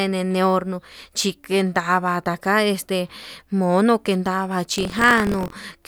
niurno chiken ndava taka este mono kendava chí injanu